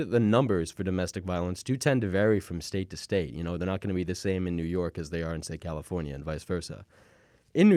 the numbers for domestic violence do tend to vary from state to state. You know, they're not going to be the same in New York as they are in, say, California and vice versa. In New